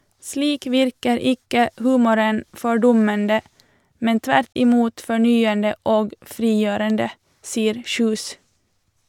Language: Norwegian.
Slik virker ikke humoren fordummende, men tvert imot fornyende og frigjørende, sier Kjus.